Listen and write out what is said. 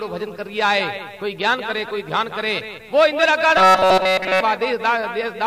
भजन कर रिया है कोई ज्ञान करे कोई ध्यान करे वो इंदिरा काड़ो वो देखने देश दा, देश